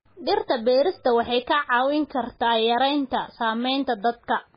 Dhirta beerista waxay kaa caawin kartaa yaraynta saamaynta daadadka.